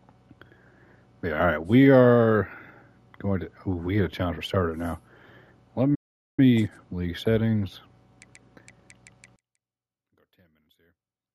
Yeah, all right. We are going oh, to. we had a challenge for started now. Let me league settings. Got 10 minutes here.